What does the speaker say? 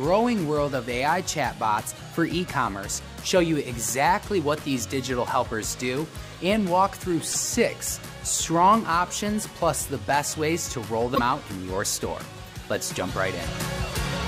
growing world of AI chatbots for e-commerce show you exactly what these digital helpers do, and walk through six strong options plus the best ways to roll them out in your store. Let's jump right in.